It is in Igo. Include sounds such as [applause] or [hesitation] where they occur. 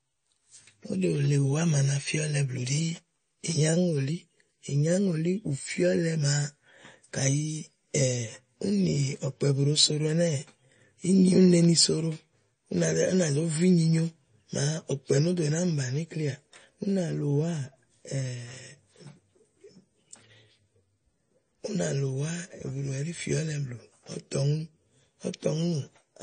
Óɖò lèe ùwá màa na fíɔlɛ blù ɖí ìnyáŋò lí, ìngáŋò lí ù fíɔlɛ màa, kàyi [hesitation] únì nì ɔkpɛ̀ bù ɖo so ɖo ɛnɛ́ɛ ínyi úni ne ni soɖo. Ú nàzó ú nàzó vu ínyi nyomàa ɔ̀kpɛ nó ɖo nàáa mì bàni ikleàà. Únà lèe ùwáà [hesitation] únà lèe ùwáà ɛ̀buɖòɛɖí fìɔ̀ɔlɛ blù, ɔ̀tɔŋlù, ɔ̀tɔŋlù,